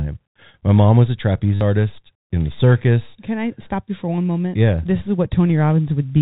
My mom was a trapeze artist in the circus. Can I stop you for one moment? Yeah. This is what Tony Robbins would